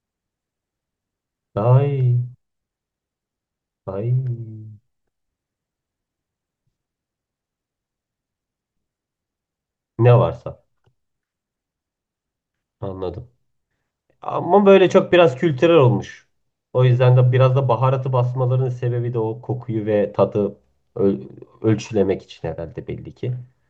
Ay. Ay. Ne varsa. Anladım. Ama böyle çok biraz kültürel olmuş. O yüzden de biraz da baharatı basmalarının sebebi de o kokuyu ve tadı öl- ölçülemek için herhalde belli ki.